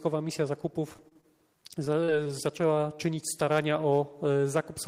misja zakupów E, zaczęła czynić starania o e, zakup